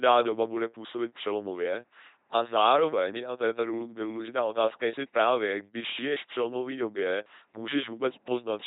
doba bude působit přelomově a zároveň, a to je ta důležitá otázka, jestli právě, když žiješ v přelomové době, můžeš vůbec poznat,